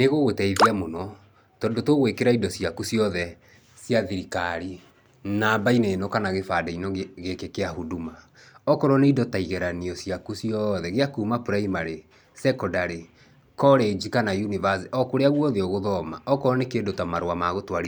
nĩgũgũteithia mũno tondũ tugwikĩra indo ciaku ciothe cia thirikari namba-inĩ ino kana gibandĩ gĩkĩ kia huduma. Okorwo ni indo ta igeranio ciaku ciothe ciakuma primary cekondarĩ, korĩnji kana yunivasĩtĩ, okũrĩa gũothe ũgũthoma. Okorwo nĩ kindu ta marũa ma gũtwarithia